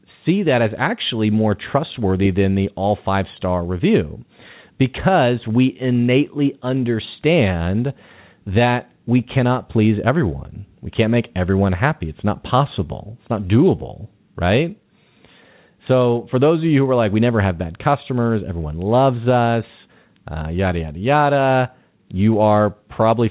see that as actually more trustworthy than the all five star review because we innately understand that we cannot please everyone. We can't make everyone happy. It's not possible. It's not doable, right? So, for those of you who are like, we never have bad customers, everyone loves us, uh, yada, yada, yada, you are probably